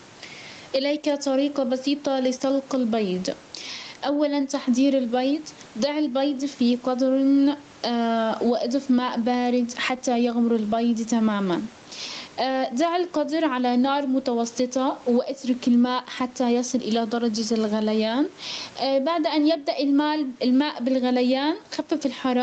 اليك طريقة بسيطة لسلق البيض، اولا تحضير البيض ضع البيض في قدر واضف ماء بارد حتى يغمر البيض تماما، ضع القدر على نار متوسطة واترك الماء حتى يصل الى الغليان، بعد ان يبدأ المال- الماء بالغليان خفف